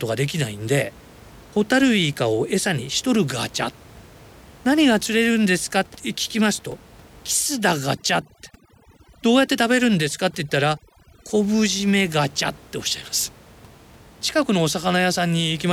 とができないんでホタルイカを餌にしとるガチャ何が釣れるんですかって聞きますとキスだガチャってどうやって食べるんですかって言ったら昆布締めガチャっておっしゃいます近くのお魚屋さんに行きま